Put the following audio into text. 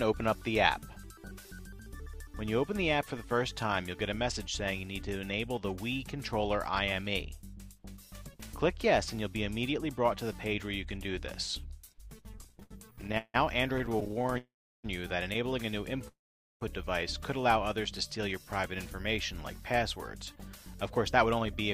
open up the app. When you open the app for the first time, you'll get a message saying you need to enable the Wii Controller IME. Click yes and you'll be immediately brought to the page where you can do this. Now Android will warn you that enabling a new input device could allow others to steal your private information like passwords. Of course, that would only be